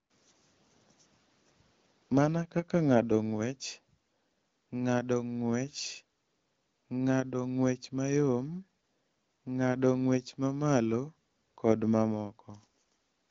Mana kaka ng�ado ng�wech, ng�ado ng�wech, ng�ado ng�wech mayom, ng�ado ng�wech ma malo, kod mamoko.